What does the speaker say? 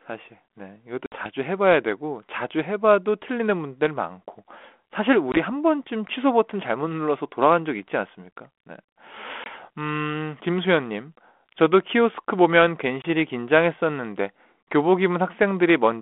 사실. 네. 이것도 자주 해봐야 되고, 자주 해봐도 틀리는 분들 많고. 사실 우리 한 번쯤 취소 버튼 잘못 눌러서 돌아간 적 있지 않습니까? 네. 음, 김수현님. 저도 키오스크 보면 괜시리 긴장했었는데, 교복 입은 학생들이 먼저